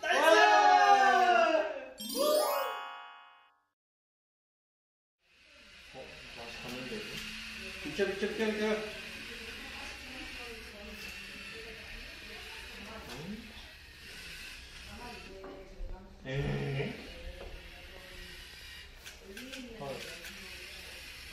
비켜 비켜 비켜 비켜 에이